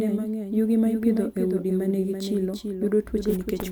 mang'eny, yugi ma ipidho e udi ma nigi chilo, yudo tuoche